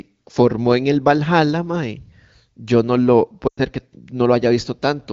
formó en el Valhalla, mae, yo no lo, puede ser que no lo haya visto tanto.